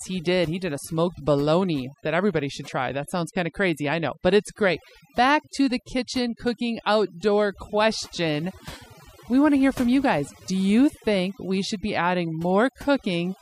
he did he did a smoked bologna that everybody should try that sounds kind of crazy i know but it's great back to the kitchen cooking outdoor question we want to hear from you guys do you think we should be adding more cooking